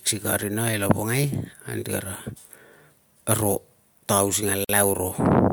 siksikei a rina e lovongai anti kara ro, tara using a lau ro.